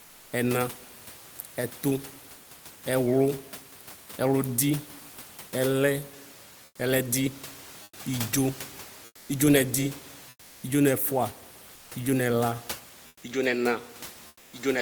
ɛna ɛtu ɛwlu ɛwludi ɛlɛ ɛlɛdi idzo idzo nedi idzo nɛfʋa idzo nɛla idzo nɛna idzo nɛtu